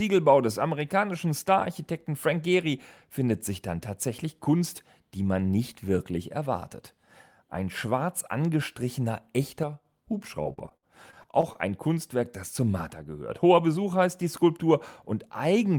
Ziegelbau des amerikanischen Stararchitekten Frank Gehry findet sich dann tatsächlich Kunst, die man nicht wirklich erwartet. Ein schwarz angestrichener, echter Hubschrauber auch ein Kunstwerk, das zum Mata gehört. Hoher Besuch heißt die Skulptur und eigentlich